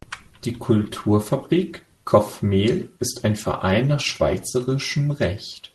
Die Kulturfabrik Kofmehl ist ein Verein nach Schweizerischem Recht.